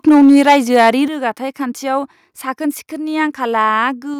लखनौनि रायजोआरि रोगाथाइ खान्थियाव साखोन सिखोननि आंखाला